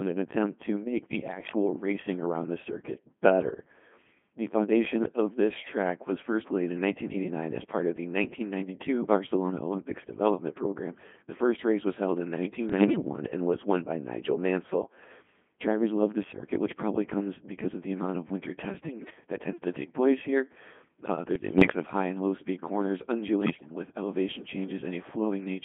in an attempt to make the actual racing around the circuit better. The foundation of this track was first laid in 1989 as part of the 1992 Barcelona Olympics development program. The first race was held in 1991 and was won by Nigel Mansell. Drivers love the circuit, which probably comes because of the amount of winter testing that tends to take place here. Uh, there's a mix of high and low speed corners, undulation with elevation changes, and a flowing nature